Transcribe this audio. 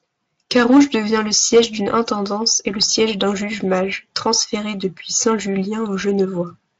Carouge devient le siège d'une intendance et le siège d'un juge-mage, transféré depuis Saint-Julien-en-Genevois.